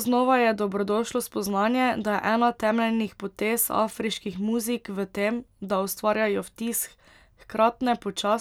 znova je dobrodošlo spoznanje, da je ena temeljnih potez afriških muzik v tem, da ustvarjajo vtis hkratne